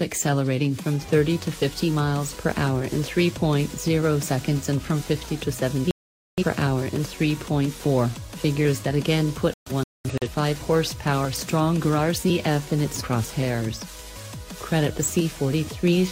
accelerating from 30 to 50 miles per hour in 3.0 seconds and from 50 to 70 per hour in 3.4, figures that again put the 105 horsepower stronger RCF in its crosshairs. Credit the C43's